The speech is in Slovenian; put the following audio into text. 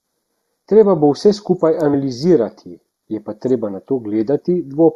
Treba bo vse skupaj analizirati, je pa treba na to gledati